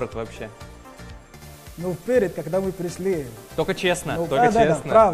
город вообще? Ну, вперед, когда мы пришли... Только честно, ну, только да, честно. Да, да, правда.